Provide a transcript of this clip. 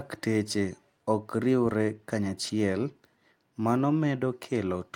lakteche ok riwre kanyachiel, mano medo kelo